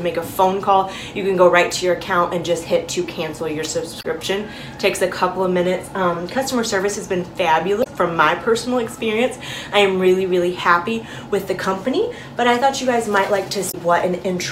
make a phone call. You can go right to your account and just hit to cancel your subscription. It takes a couple of minutes. Um, customer service has been fabulous from my personal experience. I am really, really happy with the company, but I thought you guys might like to what an